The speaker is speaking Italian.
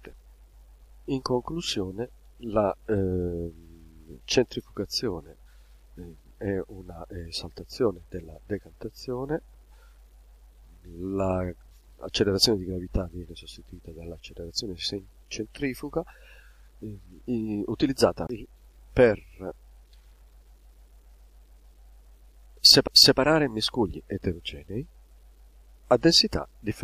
In conclusione, la eh, centrifugazione eh, è una esaltazione della decantazione, l'accelerazione di gravità viene sostituita dall'accelerazione centrifuga, eh, utilizzata per separare miscugli eterogenei a densità differente.